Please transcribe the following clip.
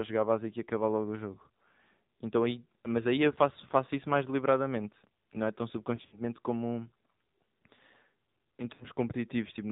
jogar básico e acabar logo o jogo. Então aí, mas aí eu faço, faço isso mais deliberadamente, não é tão subconscientemente como em termos competitivos, tipo